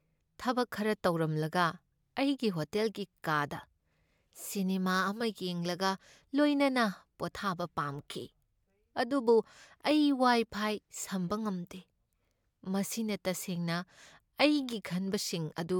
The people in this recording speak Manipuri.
ꯊꯕꯛ ꯈꯔ ꯇꯧꯔꯝꯂꯒ ꯑꯩꯒꯤ ꯍꯣꯇꯦꯜꯒꯤ ꯀꯥꯗ ꯁꯤꯅꯦꯃꯥ ꯑꯃ ꯌꯦꯡꯂꯒ ꯂꯣꯏꯅꯅ ꯄꯣꯊꯕ ꯄꯥꯝꯈꯤ, ꯑꯗꯨꯕꯨ ꯑꯩ ꯋꯥꯏꯐꯥꯏ ꯁꯝꯕ ꯉꯝꯗꯦ, ꯃꯁꯤꯅ ꯇꯁꯦꯡꯅ ꯑꯩꯒꯤ ꯈꯟꯕꯁꯤꯡ ꯑꯗꯨ